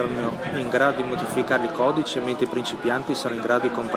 saranno in grado di modificare il codice mentre i principianti saranno in grado di